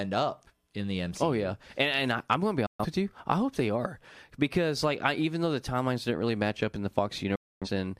end up in the MCU. Oh yeah, and and I, am going to be with you, I hope they are because like I, even though the timelines didn't really match up in the Fox universe, and